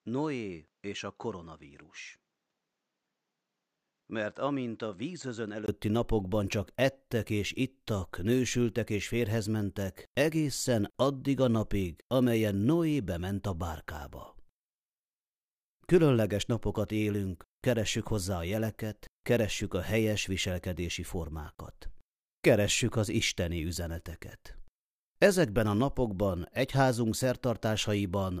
Noé és a koronavírus Mert amint a vízözön előtti napokban csak ettek és ittak, nősültek és férhez mentek, egészen addig a napig, amelyen Noé bement a bárkába. Különleges napokat élünk, keressük hozzá a jeleket, keressük a helyes viselkedési formákat. Keressük az isteni üzeneteket. Ezekben a napokban egyházunk szertartásaiban